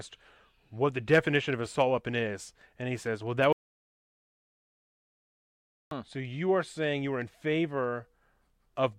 what the definition of assault weapon is, and he says, "Well, that Hmm. So you are saying you are in favor of